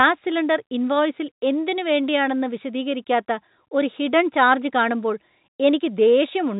Gas cylinder ഇൻവോയിസിൽ എന്തിനുവേണ്ടിയാണെന്ന് വിശദീകരിക്കാത്ത ഒരു ഹിഡൻ ചാർജ് കാണുമ്പോൾ എനിക്ക് ദേഷ്യമുണ്ട്.